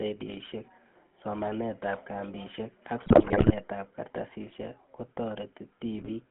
redishek, somanet ab kambishek ak somanet ab kartasishek ko tareti tipik